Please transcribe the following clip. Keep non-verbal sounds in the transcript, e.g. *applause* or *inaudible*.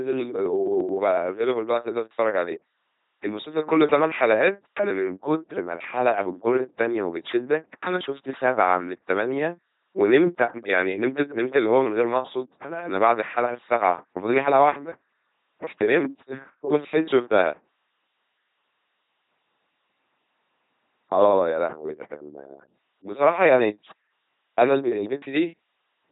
نزل و... وبقى افيلبل بقى تقدر تتفرج عليه المسلسل كله 8 حلقات أنا من كتر ما الحلقة بتجر التانية وبتشدك أنا شفت سبعة من التمانية ونمت يعني نمت نمت اللي هو من غير ما أقصد أنا أنا بعد الحلقة السابعة كان فاضل لي حلقة واحدة رحت نمت *laughs* وصحيت شفتها اه يا لهوي ده كان بصراحة يعني انا الب... البت دي